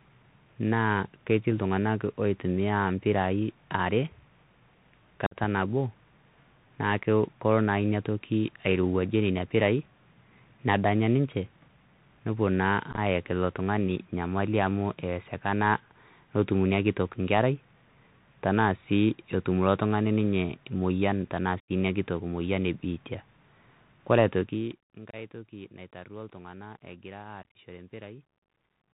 naa ketii iltung'anak oitumia mpirai are kata nabo naa kolo naa inatoki airowuajie nena pirai nadanya ninche nepuo naa ayaki ilo tung'ani nyamali amu eesekana netum inia kitok nkerai tenaa sii etum ilo tung'ani ninye moyian tenaa sii inakitok moyian ebiitia kore aitoki nkae toki naitarruo iltung'anak egira asishore impirai